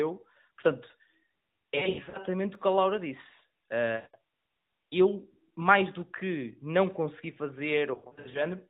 deu. Portanto, é exatamente o que a Laura disse. Uh, eu, mais do que não consegui fazer ou coisa do género,